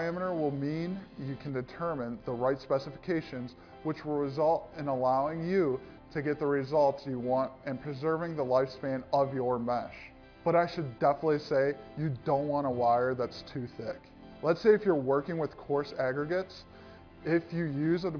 diameter will mean you can determine the right specifications, which will result in allowing you to get the results you want and preserving the lifespan of your mesh. But I should definitely say you don't want a wire that's too thick. Let's say if you're working with coarse aggregates, if you use a